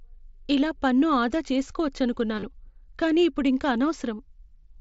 ఇలా పన్ను ఆదా చేసుకోవచ్చనుకున్నాను, కానీ ఇప్పుడింక అనవసరం.